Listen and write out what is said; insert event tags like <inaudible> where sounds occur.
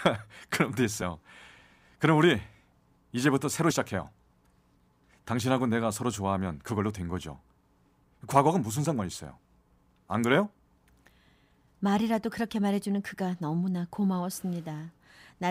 <laughs> 그럼 됐어요. 그럼 우리 이제부터 새로 시작해요. 당신하고 내가 서로 좋아하면 그걸로 된 거죠. 과거가 무슨 상관 있어요? 안 그래요? 말이라도 그렇게 말해주는 그가 너무나 고마웠습니다.